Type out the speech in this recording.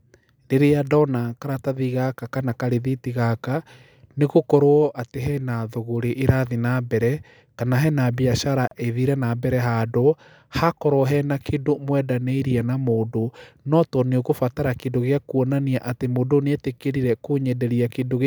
rĩrĩa ndona karatathi gaka kana karĩthiti gaka nĩ gũkorwo atĩ hena thũgũrĩ ĩrathĩe na mbere kana hena mbiacara ithĩre na mbere handũ hakorwo hena kĩndũ mwendanĩirie na mũndũ no tondu nĩũgũbatara kĩndũ gĩa kuonania atĩ mũndũ ũyũ nĩ etĩkĩrire kũnyenderia kĩndũ